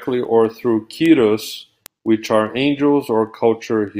or through "qedus" which are angels or culture